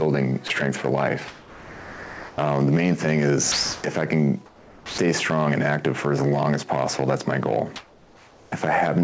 building strength for life. Um, the main thing is if I can stay strong and active for as long as possible, that's my goal. If I happen